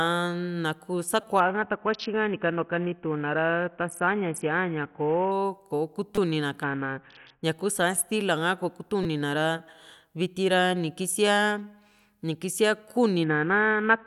na sakua ha takuatyi ka nikanintua ni kanitu ra ta sa ña síaa kò´o kó kutuni na ka´an na ñaku Sa'an stila ka kò´o kutu´nina ra viti ra ni kisia ni kisíaa kuni na ná